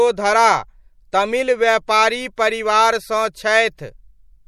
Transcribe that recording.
यशोधरा तमिल व्यापारी परिवारसँ छथि।